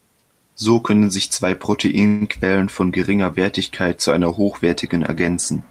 So können sich zwei Proteinquellen von geringer Wertigkeit zu einer hochwertigen ergänzen.